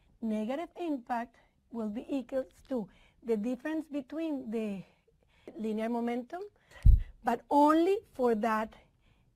negative impact will be equals to the difference between the linear momentum, but only for that